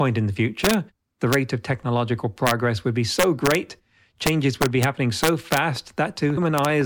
point in the future, the rate of technological progress would be so great, changes would be happening so fast that to human eyes